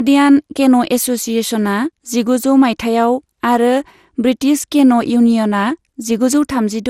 Canadian केन' एस'सिएशना जिगुजौ मायथाइयाव आरो ब्रिटिश केन' इउनियना जिगुजौ थामजिद'